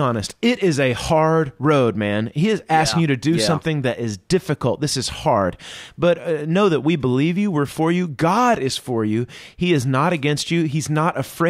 honest. It is a hard road, man. He is asking yeah, you to do yeah. something that is difficult. This is hard. But uh, know that we believe you. We're for you. God is for you. He is not against you. He's not afraid